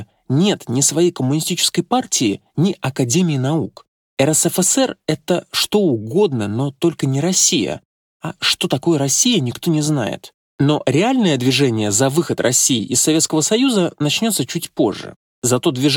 нет ни своей коммунистической партии, ни Академии наук. РСФСР — это что угодно, но только не Россия. А что такое Россия, никто не знает. Но реальное движение за выход России из Советского Союза начнется чуть позже. Зато